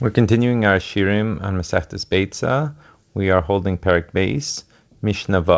We're continuing our Shirim on Masechtas Beitza. We are holding Perak Beis, Mishnah